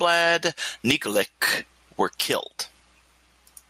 Winblad Nicolich were killed.